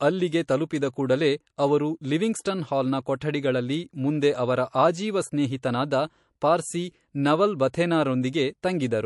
ಅಲ್ಲಿಗೆ ತಲುಪಿದ ಕೂಡಲೇ ಅವರು ಲಿವಿಂಗ್ಸ್ಟನ್ ಹಾಲ್ನ ಕೊಠಡಿಗಳಲ್ಲಿ ಮುಂದೆ ಅವರ ಆಜೀವ ಸ್ನೇಹಿತನಾದ ಪಾರ್ಸಿ ನವಲ್ ಭಥೇನಾರೊಂದಿಗೆ ತಂಗಿದರು.